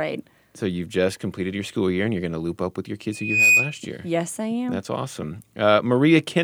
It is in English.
grade. So you've just completed your school year, and you're going to loop up with your kids who you had last year. Yes, I am. That's awesome, uh, Maria